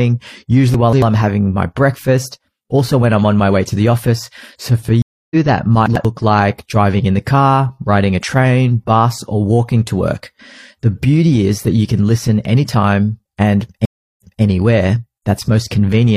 usually while I'm having my breakfast, also when I'm on my way to the office. So for you, that might look like driving in the car, riding a train, bus, or walking to work. The beauty is that you can listen anytime and anywhere that's most convenient